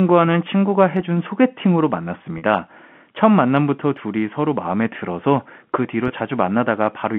여자친구와는 친구가 해준 소개팅으로 만났습니다. 첫 만남부터 둘이 서로 마음에 들어서 그 뒤로 자주 만나다가 바로